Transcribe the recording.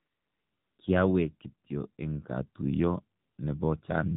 Kyawe kityo eng katuiyo nepo